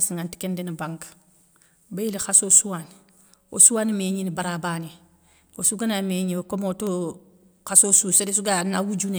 ŋa anta kén déni bank. béyli khassossouwani, ossouwani mégnini bara bané, ossou gana mégni komoto khassossou séréssou gayéy na woudiouné